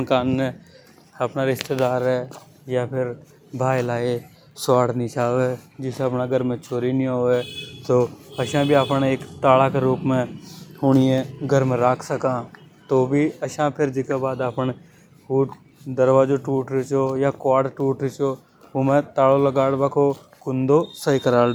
कारण अपहाने रिश्तेदार ये या फेर छाव जी भायला ये स्वाड नि चावे। घर में राख सका और जीके बाद, क्वाड को कुंडों सुधरा